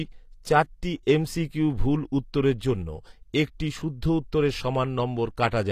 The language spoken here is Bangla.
চারটি এম সি কিউ ভুল উত্তরের জন্য একটি শুদ্ধ উত্তরের সমান নম্বর কাটা